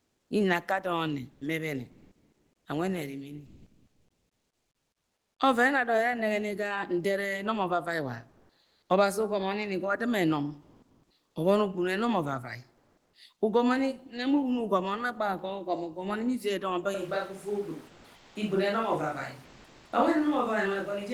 yẹ na akẹ adọn ọnnẹ wang nwẹ ẹna ẹrimii ni ọvẹm yẹ ẹna adọn ẹrẹ ẹnẹgẹ ni ga ndẹrẹ ẹnọm ọvavai wa ọbazi ugomo ni ni ga ọdɨm ẹnọm ubọni ugbɨni ẹnọm ọvavai ugọmọ ni. nẹ ma nwunougo nẹ ma gbahagbaha ugomo ma liud rẹ dọng am bẹng igba ga uzod gwud igbɨni ẹnọm ọvavai wanv nwẹ ẹnọm ọvavai nwẹ ẹgọnọ eje ẹdẹdẹt